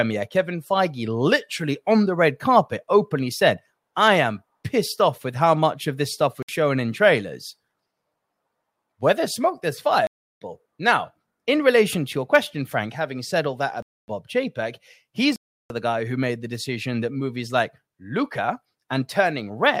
premiere, Kevin Feige literally on the red carpet openly said, I am pissed off with how much of this stuff was shown in trailers where there's smoke, there's fire, people. Now, in relation to your question, Frank, having said all that Bob Chapek, he's the guy who made the decision that movies like Luca and Turning Red,